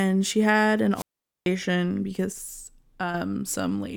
she had an altercation because um some